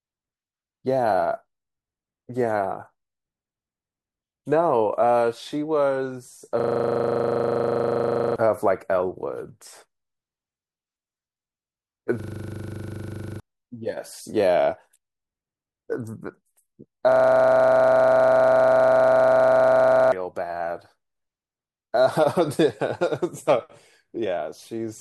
Yeah, yeah. No, uh, she was a of like Elwood. yes, yeah. Th- Uh, real bad." Uh, yeah, so, yeah, she's